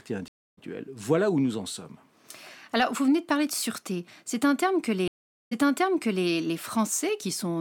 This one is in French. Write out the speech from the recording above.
individuelle. Voilà où nous en sommes. Alors, vous venez de parler de sûreté. C'est un terme que les, Français, qui sont